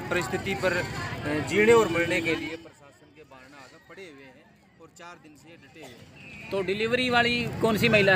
परिस्थिति पर जीने और मरने के लिए प्रशासन के बारना आकर पड़े हुए हैं और चार दिन से डटे हुए तो डिलीवरी वाली कौन सी महिला